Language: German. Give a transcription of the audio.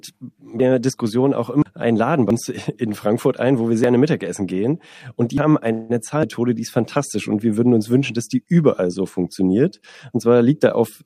der Diskussion auch immer ein Laden bei uns in Frankfurt ein, wo wir sehr gerne Mittagessen gehen. Und die haben eine Zahlmethode, die ist fantastisch. Und wir würden uns wünschen, dass die überall so funktioniert. Und zwar liegt da auf,